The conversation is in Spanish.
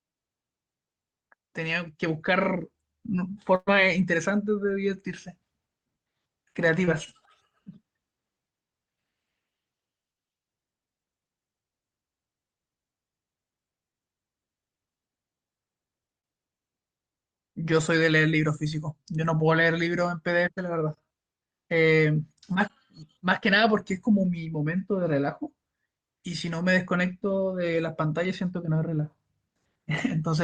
Tenía que buscar ¿no? formas interesantes de divertirse, creativas. Yo soy de leer libros físicos. Yo no puedo leer libros en PDF, la verdad. Eh, más, más que nada porque es como mi momento de relajo. Y si no me desconecto de las pantallas, siento que no es relajo. Entonces,